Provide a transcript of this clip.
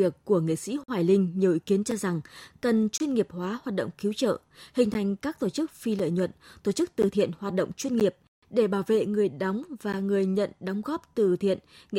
việc của nghệ sĩ Hoài Linh, nhiều ý kiến cho rằng cần chuyên nghiệp hóa hoạt động cứu trợ, hình thành các tổ chức phi lợi nhuận, tổ chức từ thiện hoạt động chuyên nghiệp, để bảo vệ người đóng và người nhận đóng góp từ thiện, nghệ